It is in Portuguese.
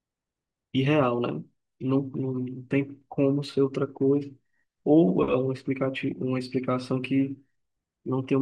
irreal, né? Não, não tem como ser outra coisa. Ou é um explicativo, uma explicação que não tem o